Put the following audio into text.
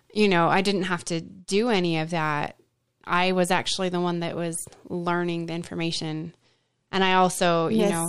you know i didn't have to do any of that i was actually the one that was learning the information and i also yes. you know